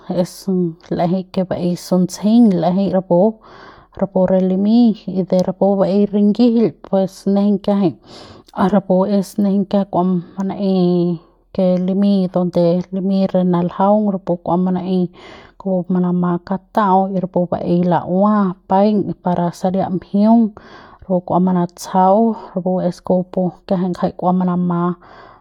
ke l'ejei ke baei suntsjeiñ l'ejei rapu rapu re limiñ y de rapu baei ringijil pues nejeiñ kiajai a rapu es nejeiñ kiajai kua manaei ke limiñ donde limiñ re naljaung rapu kua manaei kupu pu kua manama kata'au rapu baei la'uan paiñ para saria mjiung o kua manatsjau rapu pu kupu kiajai kua manama